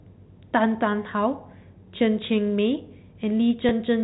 Tan Tarn How Chen Cheng Mei and Lee Zhen Zhen